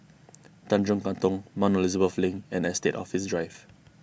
Tanjong Katong Mount Elizabeth Link and Estate Office Drive